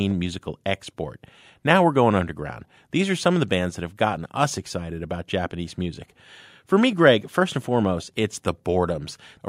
musical export. Now we're going underground. These are some of the bands that have gotten us excited about Japanese music. For me, Greg, first and foremost, it's the Boredoms.